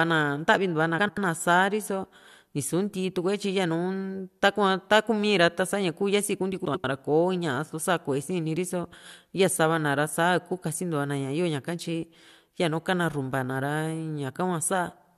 na ka´na sa´a ri´so ni suu ntii tue tyi yanu taku mii ra sa ñaku yasii kuunti kutua´ra kò´o ñaa so sa ku´e sini ri´so ya sava na ra sa ikuu kasintua na ñayo ñaka tyi yanu kana rumba na´ra ñaka hua sa